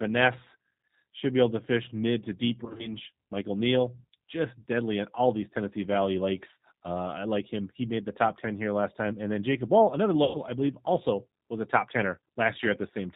Finesse should be able to fish mid to deep range. Michael Neal, just deadly at all these Tennessee Valley lakes. Uh, I like him. He made the top 10 here last time. And then Jacob Wall, another local, I believe, also was a top 10er last year at the same